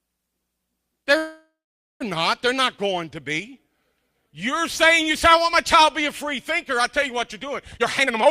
They're not. They're not going to be. You're saying you say, I want my child to be a free thinker. I tell you what you're doing. You're handing them